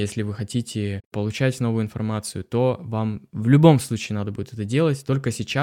если вы хотите получать новую информацию, то вам в любом случае надо будет это делать. Только сейчас